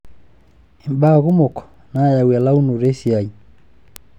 Imbaa kumok naayau elaunoto esiai.